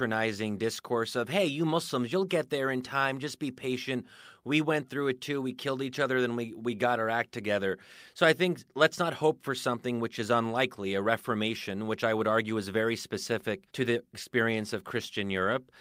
patronizing discourse of, hey, you Muslims, you'll get there in time. Just be patient. We went through it too. We killed each other, then we we got our act together. So I think let's not hope for something which is unlikely, a reformation, which I would argue is very specific to the experience of Christian Europe.